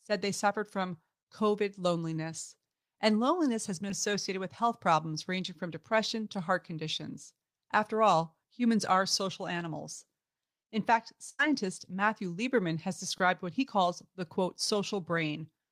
said they suffered from COVID loneliness. And loneliness has been associated with health problems ranging from depression to heart conditions. After all, humans are social animals. In fact, scientist Matthew Lieberman has described what he calls the quote, social brain.